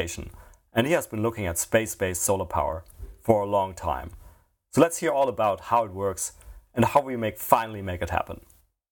and he has been looking at space based solar power for a long time. So let's hear all about how it works and how we make finally make it happen.